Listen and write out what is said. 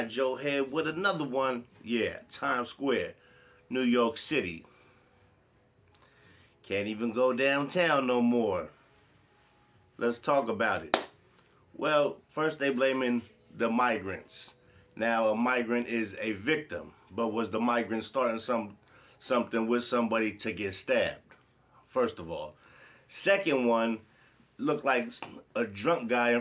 your head with another one. Yeah, Times Square, New York City. Can't even go downtown no more. Let's talk about it. Well, first they blaming the migrants. Now, a migrant is a victim, but was the migrant starting some something with somebody to get stabbed? First of all. Second one, looked like a drunk guy in